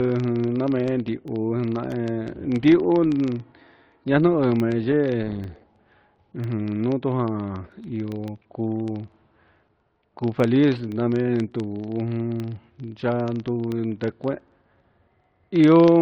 namen dingoñu'a, en di'ó namen kunduta en ku dita ihó, kuu ku feliz namento yandó ihó